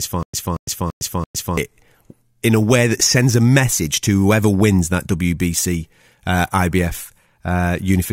this it in a way that sends a message to whoever wins that WBC uh, IBF uh,